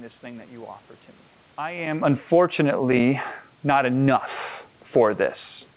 this thing that you offer to me. I am unfortunately not enough for this.